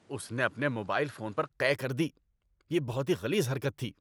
اس نے اپنے mobile phone پر قے کر دی۔ یہ بہت ہی غلیظ حرکت تھی۔